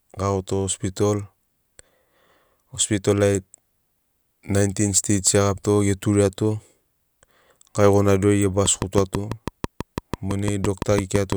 gaiagoto ospitol, ospitol ai naintin stich egabito guturiato gaigona dori gebasigutuato monai dokta gekirato